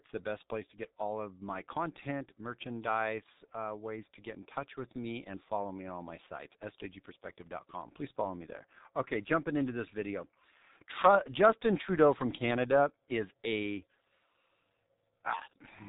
It's the best place to get all of my content, merchandise, uh, ways to get in touch with me, and follow me on all my sites, sjgperspective.com. Please follow me there. Okay, jumping into this video. Tr- Justin Trudeau from Canada is a. Uh,